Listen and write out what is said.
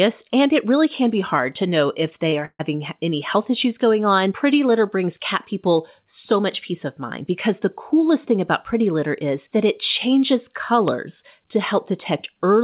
and it really can be hard to know if they are having any health issues going on. Pretty litter brings cat people so much peace of mind because the coolest thing about pretty litter is that it changes colors to help detect early